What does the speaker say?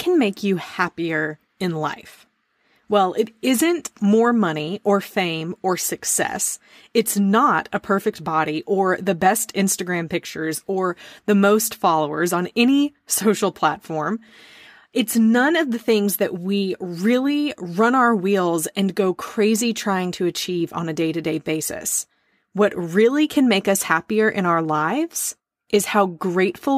can make you happier in life? Well, it isn't more money or fame or success. It's not a perfect body or the best Instagram pictures or the most followers on any social platform. It's none of the things that we really run our wheels and go crazy trying to achieve on a day to day basis. What really can make us happier in our lives is how grateful